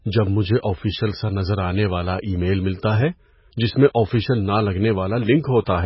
جب مجھے آفیشل سا نظر آنے والا ای میل ملتا ہے جس میں آفیشل نہ لگنے والا لنک ہوتا